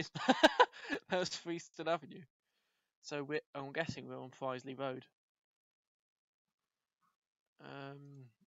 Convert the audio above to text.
is. that was Freeston Avenue. So we're, I'm guessing we're on Frisley Road. Um,